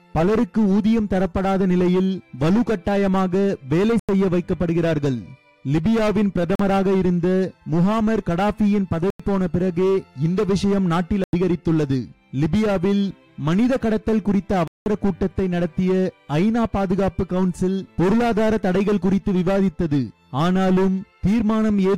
பலருக்கு ஊதியம் தரப்படாத நிலையில் வலு கட்டாயமாக வேலை செய்ய வைக்கப்படுகிறார்கள் லிபியாவின் பிரதமராக இருந்த முகாமர் கடாஃபியின் பதவி போன பிறகே இந்த விஷயம் நாட்டில் அதிகரித்துள்ளது லிபியாவில் மனித கடத்தல் குறித்த அவசர கூட்டத்தை நடத்திய ஐநா பாதுகாப்பு கவுன்சில் பொருளாதார தடைகள் குறித்து விவாதித்தது ஆனாலும் தீர்மானம்